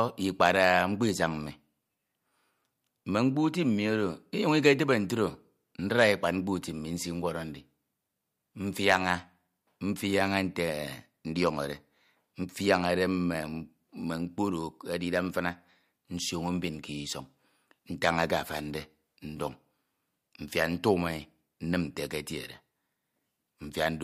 ikpad mkpo isañ mmi, mmd mkpo utim oro nnyin iketibe ntro neri ekpad mkpo utim nsi nworo ndi mfiaña, mfiaña mfiaña mme mkpo oro edide mfina nsioño mbin ke isọñ ntan eke afande ndoñ mfiak ntume e naim nte eketiede, mfiak ndok